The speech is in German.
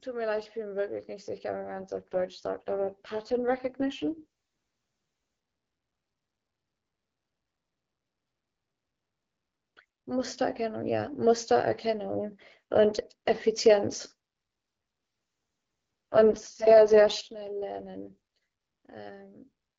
tut mir leid, ich bin wirklich nicht sicher, wie man es auf Deutsch sagt, aber Pattern Recognition, Mustererkennung, ja, Mustererkennung und Effizienz und sehr, sehr schnell lernen. Ähm,